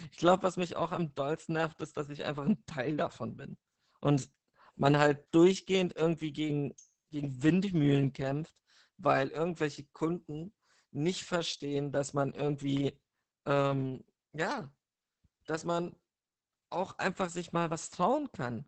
ich glaube, was mich auch am dollsten nervt, ist, dass ich einfach ein Teil davon bin. Und man halt durchgehend irgendwie gegen, gegen Windmühlen kämpft, weil irgendwelche Kunden nicht verstehen, dass man irgendwie, ähm, ja, dass man auch einfach sich mal was trauen kann.